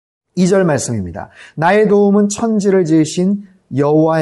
2절 말씀입니다. 나의 도움은 천지를 지으신